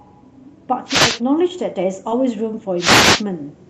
but he acknowledged that there is always room for improvement